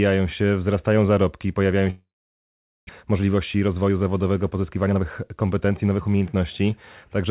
rozwijają się, wzrastają zarobki, pojawiają możliwości rozwoju zawodowego, pozyskiwania nowych kompetencji, nowych umiejętności. Także